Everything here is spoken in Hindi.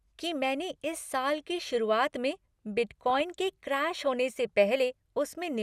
कि मैंने इस साल की शुरुआत में बिटकॉइन के क्रैश होने से पहले उसमें